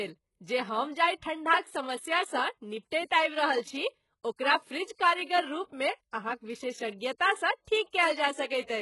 भेल जे हम जाहि ठण्ढाक समस्यासँ निपटैत आबि रहल छी ओकरा फ्रिज कारीगर रूपमे अहाँक विशेषज्ञतासँ ठीक कयल जा सकैत